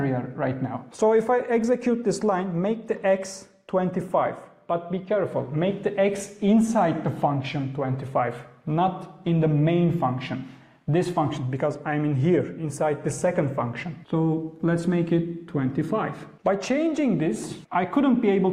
area right now. So if I execute this line, make the x 25, but be careful, make the x inside the function 25 not in the main function this function because I'm in here inside the second function. So let's make it 25. By changing this, I couldn't be able